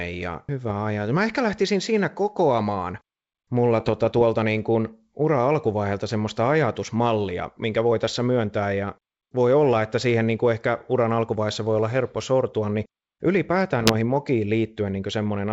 ja hyvä ajatus. Mä ehkä lähtisin siinä kokoamaan mulla tota, tuolta niin kuin ura alkuvaiheelta semmoista ajatusmallia, minkä voi tässä myöntää ja voi olla, että siihen niin kuin ehkä uran alkuvaiheessa voi olla helppo sortua, niin ylipäätään noihin mokiin liittyen niin semmoinen